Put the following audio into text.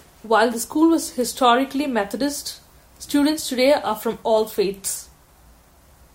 While the school was historically Methodist, students today are from all faiths.